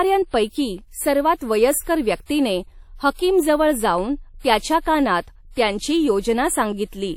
दरबार्यांपैकी सर्वात वयस्कर व्यक्तीने हकीमजवळ जाऊन त्याच्या कानात त्यांची योजना सांगितली.